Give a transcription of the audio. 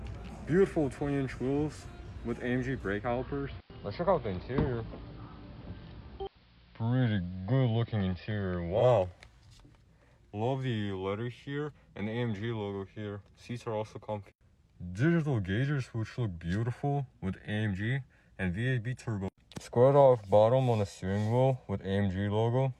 Beautiful 20 inch wheels with AMG brake calipers. Let's check out the interior. Pretty good looking interior, wow. Love the letter here and the AMG logo here. Seats are also comfy digital gauges which look beautiful with AMG and V8 Biturbo. Squared off bottom on the steering wheel with AMG logo,